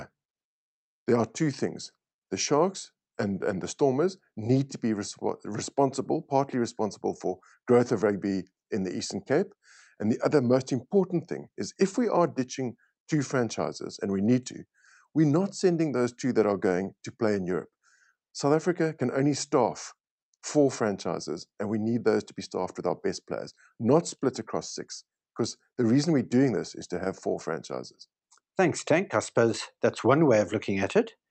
there are two things. The Sharks and, and the Stormers need to be resp responsible, partly responsible for growth of rugby in the Eastern Cape. And the other most important thing is if we are ditching two franchises, and we need to, we're not sending those two that are going to play in Europe. South Africa can only staff four franchises, and we need those to be staffed with our best players, not split across six, because the reason we're doing this is to have four franchises. Thanks, Tank. I suppose that's one way of looking at it.